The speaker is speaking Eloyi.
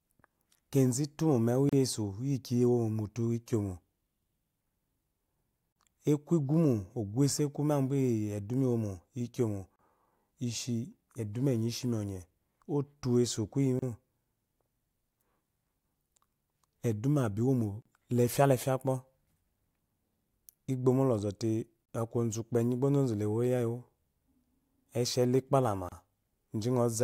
kezu tomo yikiyi womo mutum ikymo kezu toma yikiya womo mutu ikyoma kezu tomo yikiya wommo mutu ikyomo ekugumo oguesu ekumbabu yi womo ikyomo eduma enyi ishi mi ɔnye ohesu kiyimo eduma ba womo lefya lefya kpo igbomo lozɔte aku dukplama ji ngo